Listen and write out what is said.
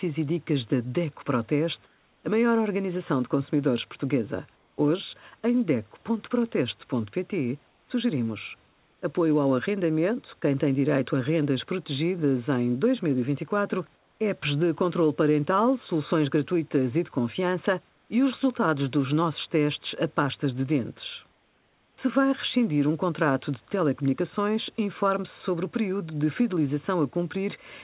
e dicas da DECO Proteste, a maior organização de consumidores portuguesa. Hoje, em DECO.proteste.pt, sugerimos apoio ao arrendamento, quem tem direito a rendas protegidas em 2024, apps de controle parental, soluções gratuitas e de confiança e os resultados dos nossos testes a pastas de dentes. Se vai rescindir um contrato de telecomunicações, informe-se sobre o período de fidelização a cumprir